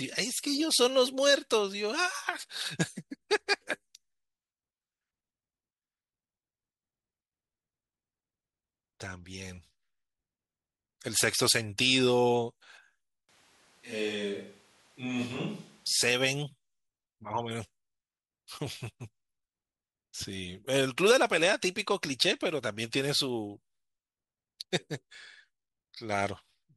y, "Ay, es que ellos son los muertos. Y yo, ah, también. El sexto sentido, eh, ujú, Seven, más o menos. Sí. El Club de la Pelea, típico cliché, pero también tiene su. Claro.